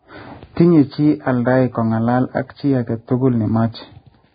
Tinye chi aldai kong�alal ak chi ake tugul ne mache